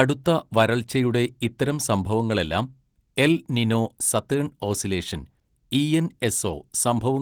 കടുത്ത വരൾച്ചയുടെ ഇത്തരം സംഭവങ്ങളെല്ലാം El Nino Southern Oscillation ENSO